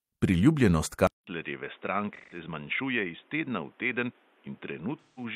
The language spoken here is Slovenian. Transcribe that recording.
priljubljenost kanclerjeve stranke zmanjšuje iz tedna v teden in trenutno